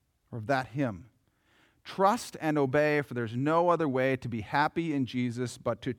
or of that hymn. Trust and obey, for there's no other way to be happy in Jesus but to